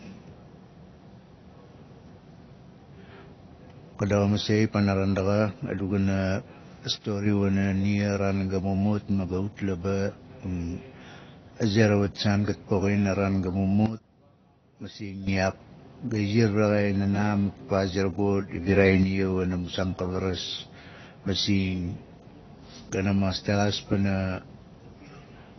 Ka daxa masei paana raan daxa a du gana stori wana nia araan ga mumut ma ga ut laba a ze ra wat saan gat poxin a raan ga mumut masing iyaak ga iziar varaxai naanaa ma papaa zurugu di viraai nia wana nuu saan ka raras masing gana maas texaas pana